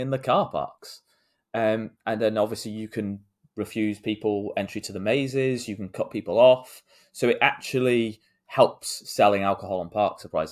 in the car parks. Um, and then obviously you can refuse people entry to the mazes. You can cut people off. So it actually helps selling alcohol in parks, surprisingly.